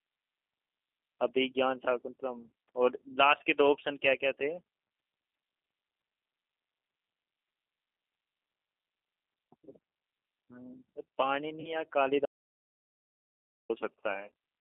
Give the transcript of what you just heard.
अभिज्ञान शाकुंतलम और लास्ट के दो ऑप्शन क्या क्या थे हम्म, पाणिनि या कालिदास हो सकता है